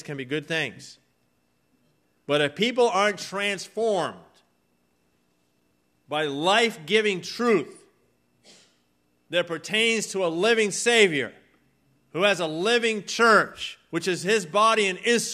can be good things. But if people aren't transformed by life giving truth, that pertains to a living Savior who has a living church, which is his body and instrument